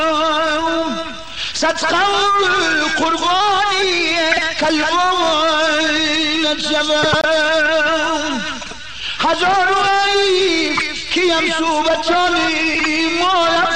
صدقا قربانی کلبان نجمم هزار و عیف کیم صوبتانی ما